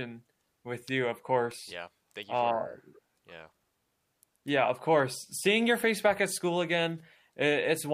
with you, of course. Yeah. Thank you. For, uh, yeah. Yeah, of course. Seeing your face back at school again, it's